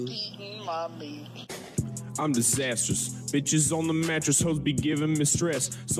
Eating my meat. I'm disastrous. Bitches on the mattress, hoes be giving me stress. So